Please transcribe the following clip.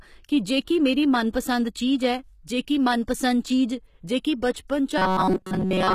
कि जेह्की मेरी मनपसंद चीज ऐ जेह्की मनपसंद चीज जेह्की बचपन चा अं'ऊ खंदे आ